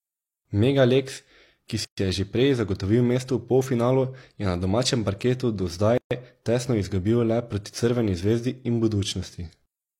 Mega Leks, ki si je že prej zagotovil mesto v polfinalu, je na domačem parketu do zdaj tesno izgubil le proti Crveni zvezdi in Budućnosti.